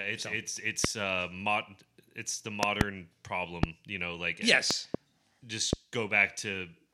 it's so. it's it's uh mod it's the modern problem, you know, like eh, Yes. Just go back to